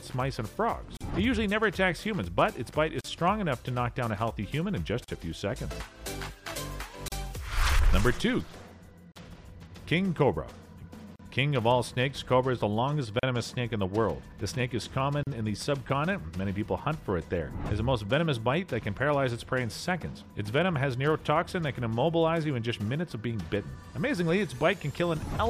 mice, and frogs. It usually never attacks humans, but its bite is strong enough to knock down a healthy human in just a few seconds. Number 2. King Cobra King of all snakes, Cobra is the longest venomous snake in the world. The snake is common in the subcontinent. Many people hunt for it there. has the most venomous bite that can paralyze its prey in seconds. Its venom has neurotoxin that can immobilize you in just minutes of being bitten. Amazingly, its bite can kill an